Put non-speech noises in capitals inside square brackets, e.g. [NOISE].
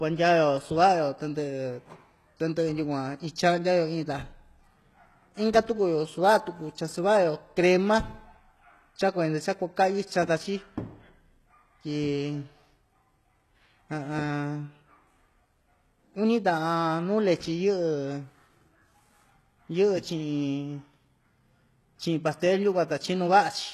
kuandyao suvaꞌa‑yo tundɨꞌɨ yukuan ichaꞌndya‑yo iin ta inka tuku yo suvaꞌa tuku cha suvaꞌa‑yo crema cha kuenda cha kuu kaꞌyɨ chata‑chi tyi [HESITATION] uñi taꞌan nuu lechi yɨꞌɨ yɨꞌɨ chiꞌin chiꞌin pastel yukuan ta chinu vaꞌa‑chi